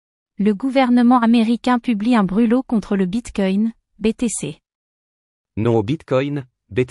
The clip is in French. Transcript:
Le gouvernement américain publie un brûlot contre le Bitcoin, BTC. Non au Bitcoin,